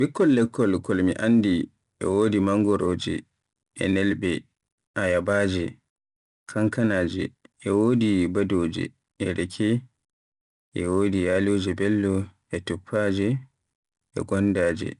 Bikkol lekkol kol mi anndi e wodi mangoroje, nelbe, ayabaaje, kankanaaje, e wodi badoje, e wodi rake, e wodi yaloje bello, e tuppaje, gwandaje,